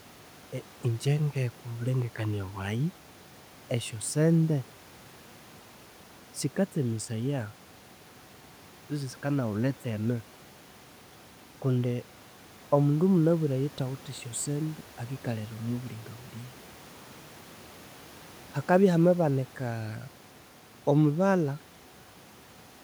ingye ngobulengekania esyosente sikatsemesaya kutsi sikanawulha etseme kundi omundi munabire oyuthawithe syosente akikalha omwabulinga bulhiye. Hakabya hamabanika omubalha